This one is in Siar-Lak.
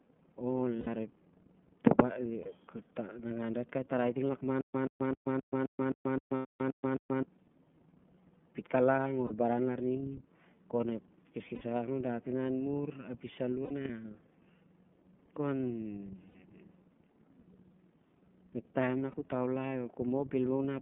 O larep pitkalang o-ep baran khon larning khon ep kheskes akak anun dati na an mur- api saloh na khon ep taem na ku- taulai. o'- ol moh, bhel ma saloh u nap